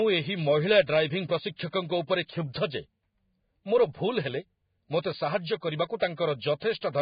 ଏହି ମହିଳା ଡ୍ରାଇଭିଂ ପ୍ରଶିକ୍ଷକଙ୍କ ଉପରେ କ୍ଷୁବ୍ଧ ଯେ ମୋର ଭୁଲ୍ ହେଲେ ମୋତେ ସାହାଯ୍ୟ କରିବାକୁ ତାଙ୍କର ଯଥେଷ୍ଟ